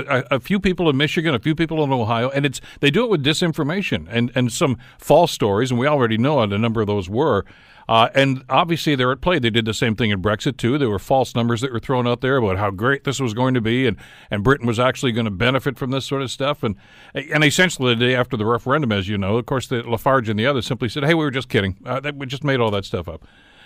uh, uh, a, few people in Michigan, a few people in Ohio, and it's they do it with disinformation and and some false stories, and we already know what a number of those were. Uh, and obviously, they're at play. They did the same thing in Brexit too. There were false numbers that were thrown out there about how great this was going to be, and, and Britain was actually going to benefit from this sort of stuff. And and essentially, the day after the referendum, as you know, of course, the Lafarge and the others simply said, "Hey, we were just kidding. Uh, we just made all that stuff up."